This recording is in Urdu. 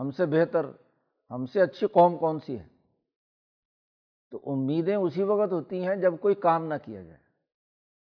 ہم سے بہتر ہم سے اچھی قوم کون سی ہے تو امیدیں اسی وقت ہوتی ہیں جب کوئی کام نہ کیا جائے